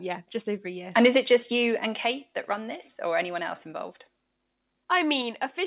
yeah, just over a year. And is it just you and Kate that run this, or anyone else involved? I mean,